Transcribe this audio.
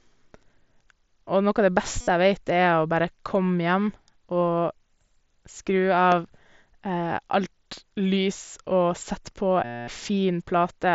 Og noe av det beste jeg vet er å bare komme hjem og skru av alt lys og sette på fin plate